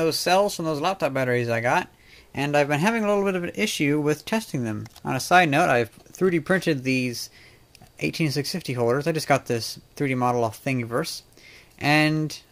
those cells from those laptop batteries I got, and I've been having a little bit of an issue with testing them. On a side note, I've 3D printed these 18650 holders. I just got this 3D model off Thingiverse, and